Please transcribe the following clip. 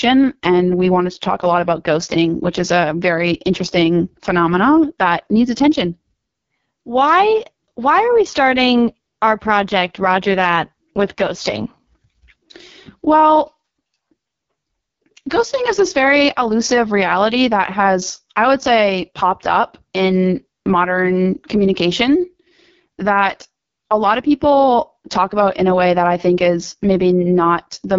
connection. And we wanted to talk a lot about ghosting, which is a very interesting phenomena that needs attention. Why why are we starting our project, Roger that, with ghosting? Well, ghosting is this very elusive reality that has, I would say, popped up in modern communication that a lot of people talk about in a way that I think is maybe not the